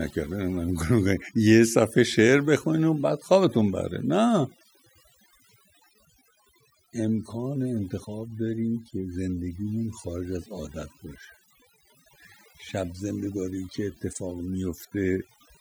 نکرده نمیدونم یه صفحه شعر بخونین و بعد خوابتون بره نه امکان انتخاب داریم که زندگیمون خارج از عادت باشه شب زنده داری که اتفاق میفته